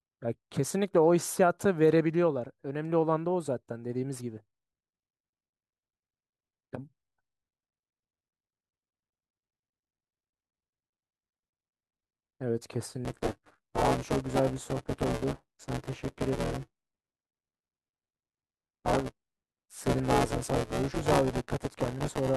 Ya kesinlikle o hissiyatı verebiliyorlar. Önemli olan da o zaten dediğimiz gibi. Ya, Evet kesinlikle. Abi çok güzel bir sohbet oldu. Sana teşekkür ediyorum. Abi senin de ağzına sağlık. Görüşürüz abi. Dikkat et kendine sonra